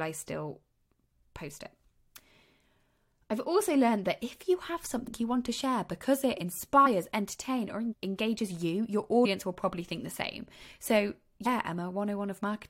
I still post it? I've also learned that if you have something you want to share because it inspires, entertain, or engages you, your audience will probably think the same. So, yeah, Emma, 101 of marketing.